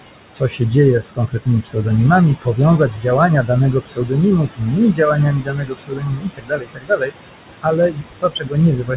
co się dzieje z konkretnymi pseudonimami, powiązać działania danego pseudonimu z innymi działaniami danego pseudonimu itd., tak itd., tak ale to, czego nie wie, właśnie to